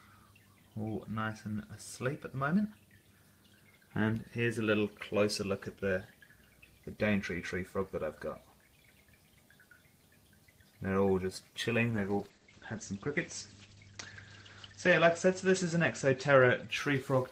All nice and asleep at the moment. And here's a little closer look at the, the Daintree tree frog that I've got. They're all just chilling, they've all had some crickets. So yeah, like I said, so this is an Exoterra tree frog